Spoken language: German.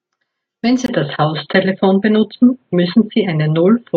Wenn Sie das Haustelefon benutzen, müssen Sie eine Null